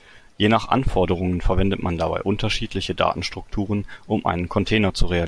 Je nach Anforderungen verwendet man dabei unterschiedliche Datenstrukturen, um einen Container zu